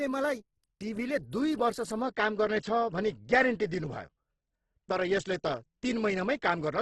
मलाई टिभीले दुई वर्षसम्म काम गर्नेछ भनी ग्यारेन्टी दिनुभयो तर यसले त तिन महिनामै काम गर्न